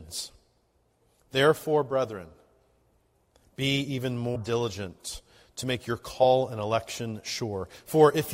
Therefore, brethren, be even more diligent to make your call and election sure. For if